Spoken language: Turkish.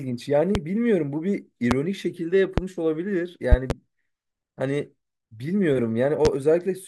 ilginç. Yani bilmiyorum bu bir ironik şekilde yapılmış olabilir. Yani hani bilmiyorum. Yani o özellikle